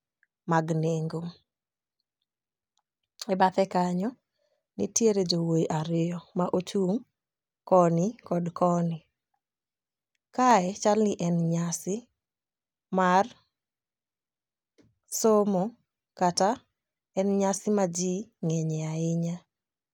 mag nengo . E bathe kanyo nitiere jowuoyi ariyo ma ochung' koni kod koni. Kae chal ni en nyasi mar somo kata en nyasi ma jii ng'enyie ahinya.